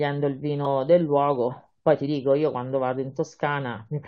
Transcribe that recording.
il vino del luogo. Poi ti dico, io quando vado in Toscana mi